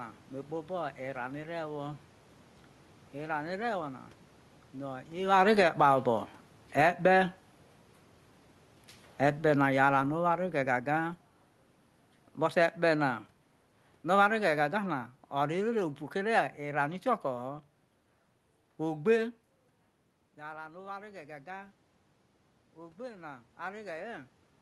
me kpo obo̠ erao no̠ ire ewo erao na no̠ iwo areghe kpaobo̠ e̠kpe̠ e̠kpe̠ na yo arao no̠ owo areghe̠ gaga but e̠kpe̠ na o̠ro̠ ere ro bu kere erao ni kio̠ ko̠ho̠, ogbe yo arao no̠ owo areghe̠ gaga yo̠ ogbe na areghe ye